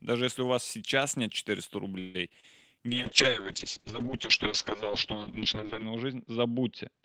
Даже если у вас сейчас нет 400 рублей, не отчаивайтесь. Забудьте, что я сказал, что надо начинать заново жизнь. Забудьте.